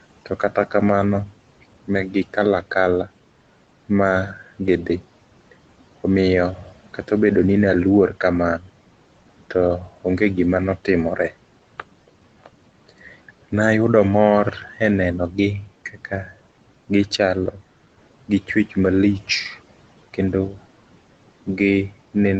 To kata kamano negikalo akala magidhi, omiyo kata obedoni naluor kamano, to onge gima notimore. Nayudo mor e nenogi kaka gichalo, gi chwech malich, kendo gineno